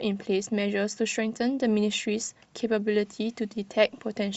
in place measures to strengthen the ministry's capability to detect potential